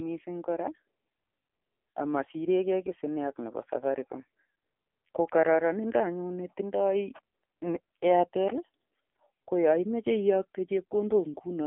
missing amasirekee kii koraa ak m-pesa ko kororonindap Airtel Ii ko yaimachee iyoktee chepkondook